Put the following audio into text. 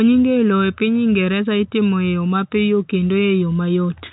nying e lowo e piny ingereza itimo e yoo mapiyo kendo e yoo mayot